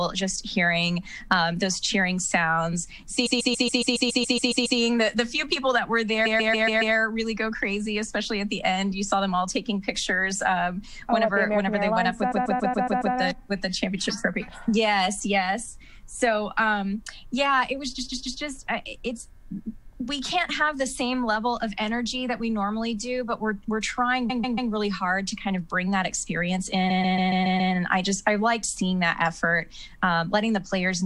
just hearing um, those cheering sounds, seeing the, the few people that were there really go crazy, especially at the end. You saw them all taking pictures um, oh, whenever oh, whenever they went up with the with the championship trophy. Yes, yes so um yeah it was just uh, it's we can't have the same level of energy that we normally do, but we're we're trying really hard to kind of bring that experience in. And I just I liked seeing that effort, um, letting the players